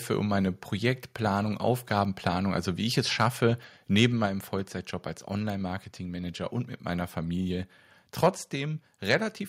um meine Projektplanung, Aufgabenplanung, also wie ich es schaffe, neben meinem Vollzeitjob als Online-Marketing-Manager und mit meiner Familie trotzdem relativ